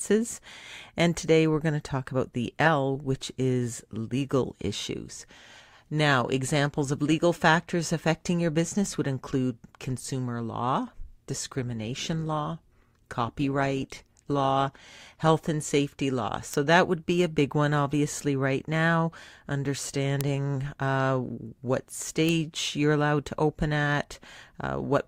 advances. And today we're going to talk about the L, which is legal issues. Now, examples of legal factors affecting your business would include consumer law, discrimination law, copyright law, health and safety law. So that would be a big one, obviously, right now. Understanding uh, what stage you're allowed to open at, uh, what